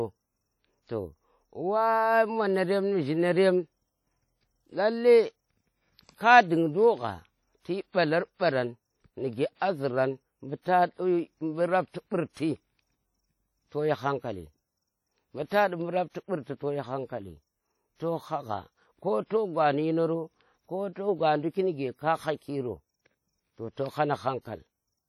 ro, toh wa nana ni baba lalle ka ding do gha tiyi ɓalar baran nige aziran bu ta di̱ mbu rapti ɓurti toyi hankali mbu ta di mbu rapti mbuti toh yi hankali to haghe ko toh gwa ni yino ro ko to gwa nuge ka hakiro to to ha ni hankal